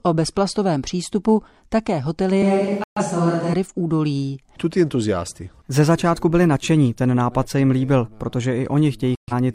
o bezplastovém přístupu také hoteliéry a restauratéry v údolí tutti entuziasti. Ze začátku byli nadšení, ten nápad se jim líbil, protože i oni chtějí chránit